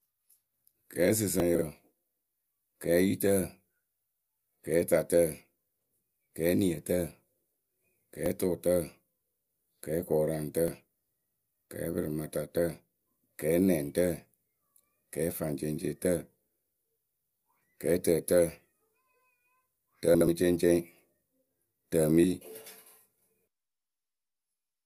Kɛɛsɨsɨŋyǝ, kɛɛyitǝyǝ, kɛɛtatǝyǝ, kɛɛniǝtǝyǝ, kɛɛtʊtǝyǝ kɛɛkʊʊraŋtǝ, kɛɛpǝrɩmatatǝyǝ, kɛɛnɛŋtǝyǝ kɛɛfaŋceŋceŋtǝyǝ kɛɛtǝtǝyǝ, tǝ mǝ ceŋceŋ, tǝ mɨ yi